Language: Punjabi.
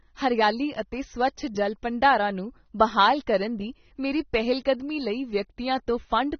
ਹਰਿਆਲੀ ਅਤੇ ਸਵੱਛ ਜਲ ਭੰਡਾਰਾਂ ਨੂੰ ਬਹਾਲ ਕਰਨ ਦੀ ਮੇਰੀ ਪਹਿਲਕਦਮੀ ਲਈ ਵਿਅਕਤੀਆਂ ਤੋਂ ਫੰਡ